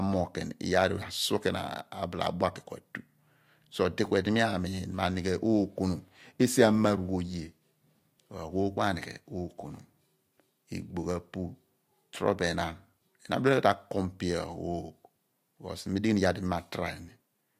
amoogh iyaar di asuo ka bile abua ken ku atu so odi ku edi mi amuri mo banighe ookonom esi amarugh oye aghoogh ku anighe ookonom igbogh apu torobo ihnam di na ta atu a compare ghoogh because me tighi ni iyaar di ma try ni